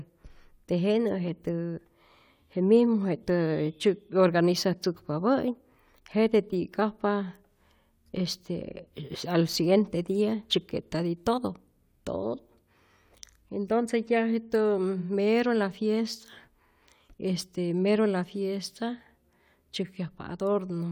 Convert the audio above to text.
tejenä jetä je mumu jetä tzyäk 'yoganizatzäkpapä'i, jete ti'kajpa este al siguiente dia tzyäk'ke'tati todo, todo entonce ya jetä mero la fiesta, este mero la fiesta, tzyäjkyajpa adorno,